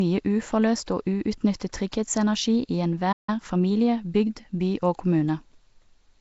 mye uforløst og uutnyttet trygghetsenergi i enhver familie, bygd, by og kommune.